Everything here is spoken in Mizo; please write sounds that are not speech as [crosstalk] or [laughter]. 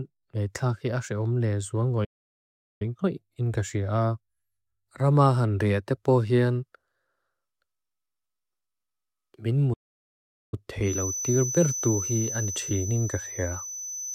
eitaki ashe om lezua ngoy ngoy ingaxia. Ramahan riate pohian, [hesitation] min mutheilautir bertuhi anichin ingaxia. [hesitation] Baka kaoh